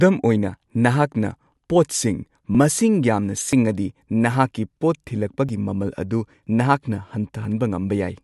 ꯈꯨꯗꯝ ꯑꯣꯏꯅ, ꯅꯍꯥꯛꯅ ꯄꯣꯠꯁꯤꯡ ꯃꯁꯤꯡ ꯌꯥꯝꯅ ꯁꯤꯡꯉꯗꯤ ꯅꯍꯥꯛꯀꯤ ꯄꯣꯠ ꯊꯤꯜꯂꯛꯄꯒꯤ ꯃꯃꯜ ꯑꯗꯨ ꯅꯍꯥꯛꯅ ꯍꯟꯊꯍꯟꯕ ꯉꯝꯕ ꯌꯥꯏ꯫